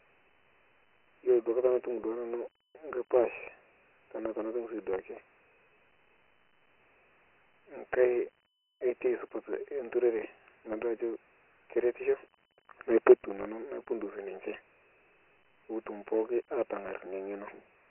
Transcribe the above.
yiolo duakata natum nanu enkae paash tenaa katum sii duake enturore naipotu sinche peetum pookin atangar ina ngeno